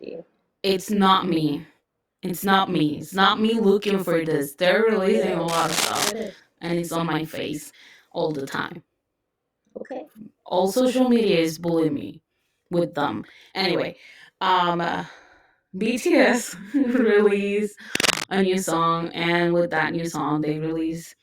you. It's not me. It's not me. It's not me looking for this. They're releasing a lot of stuff. It and it's on my face all the time. Okay. All social media is bullying me with them. Anyway, um uh, BTS release a new song and with that new song they release